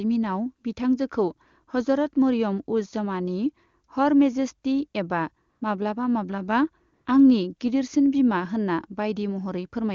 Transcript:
जारिमिनाव बिथांजोखौ हजरत मरियम उज जमानि, 'हर मेजेस्टि' एबा माब्लाबा माब्लाबा 'आंनि गिदिरसिन बिमा' होन्ना बायदि महरै फोरमायदों।